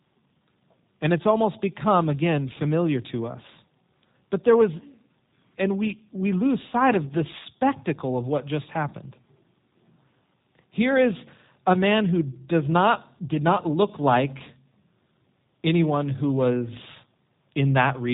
and it's almost become, again, familiar to us. But there was, and we, we lose sight of the spectacle of what just happened. Here is a man who does not, did not look like anyone who was in that